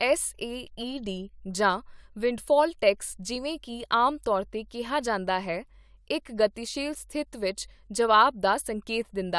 SAED ਜਾਂ windfall tax, ਜਿਵੇਂ ਕੀ ਆਮ ਤੌਰ ਤੇ ਕਿਹਾ ਜਾਂਦਾ ਹੈ ਇੱਕ ਗਤੀਸ਼ੀਲ ਸਥਿਤ ਵਿੱਚ ਜਵਾਬ ਦਾ ਸੰਕੇਤ ਦਿੰਦਾ